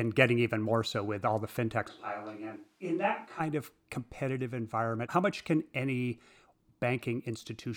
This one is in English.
and getting even more so with all the fintechs piling in. In that kind of competitive environment, how much can any banking institution